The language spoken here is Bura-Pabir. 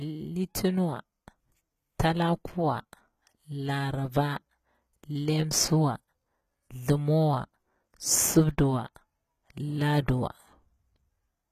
Litinwa, talakuwa, laraba, lemsuwa, thamawa, sabduwa, laduwa